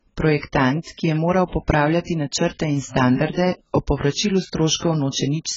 Projektant, ki je moral popravljati načrte in standarde, o povračilu stroškov noče nič